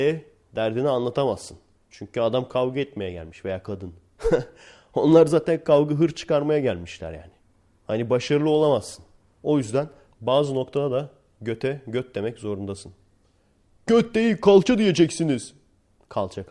derdini anlatamazsın. Çünkü adam kavga etmeye gelmiş veya kadın. Onlar zaten kavga hır çıkarmaya gelmişler yani hani başarılı olamazsın. O yüzden bazı noktada da göte göt demek zorundasın. Göt değil kalça diyeceksiniz. Kalça